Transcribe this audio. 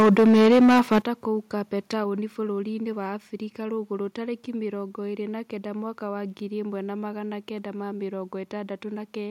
Maũndũ merĩ ma-bata kũu Kape Taũni bũrũriinĩ wa-Afirika Rũgũrũ tarĩki mĩrongoĩrĩ na-kenda mwaka wa ngiri ĩmwe na magana kenda ma-mirongo ĩtandatũ na-kenda.